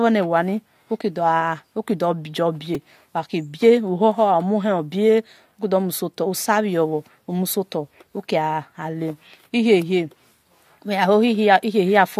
wa ni uki dor jor bie uhohe lua uki do musoto usa bhio bhor umu soto ukia le ihie-hie ugha hohi hie hie fo